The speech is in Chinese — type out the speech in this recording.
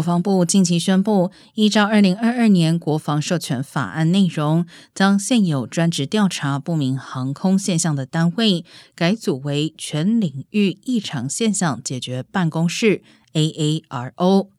防部近期宣布，依照二零二二年国防授权法案内容，将现有专职调查不明航空现象的单位改组为全领域异常现象解决办公室 （A A R O）。